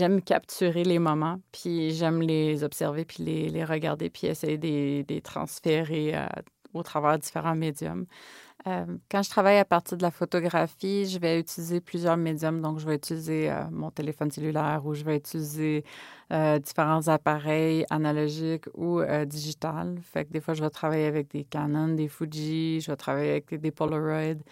capturer les moments, puis j'aime les observer, puis les, les regarder, puis essayer de les transférer euh, au travers de différents médiums. Euh, quand je travaille à partir de la photographie, je vais utiliser plusieurs médiums. Donc, je vais utiliser euh, mon téléphone cellulaire ou je vais utiliser différents appareils analogiques ou digital. Fait que des fois, je vais travailler avec des Canon, des Fuji, je vais travailler avec des Polaroid.